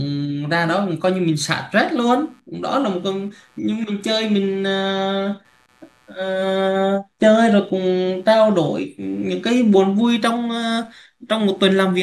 ra đó coi như mình xả stress luôn cũng đó là một con nhưng mình chơi mình à, Ờ, chơi rồi cùng trao đổi những cái buồn vui trong ờ, trong một tuần làm việc